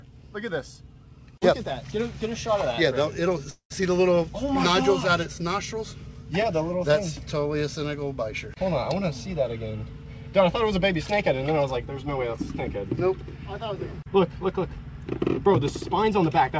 Look at this. Look yep. at that. Get a, get a shot of that. Yeah, right? it'll see the little oh nodules at its nostrils. Yeah, the little That's thing. totally a Senegal bichir. Hold on, I want to see that again. Dude, I thought it was a baby snakehead, and then I was like, there's no way that's a snakehead. Nope. I thought it was a... Look, look, look. Bro, the spines on the back, that's